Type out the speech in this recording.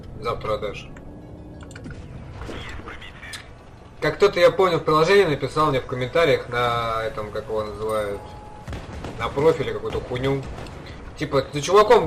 завтра отдашь. Как кто-то, я понял, в приложении написал мне в комментариях на этом, как его называют, на профиле какую-то хуйню. Типа, за чуваком